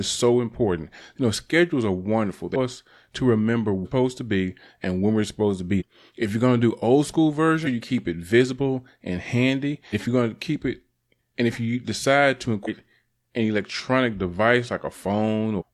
is so important. You know, schedules are wonderful. us to remember where supposed to be and when we're supposed to be If you're going to do old school version, sure you keep it visible and handy. if you're going to keep it, and if you decide to incorporate an electronic device like a phone